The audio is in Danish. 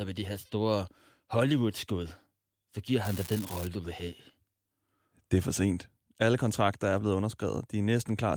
så vil de have store Hollywood-skud. Så giver han dig den rolle, du vil have. Det er for sent. Alle kontrakter er blevet underskrevet. De er næsten klar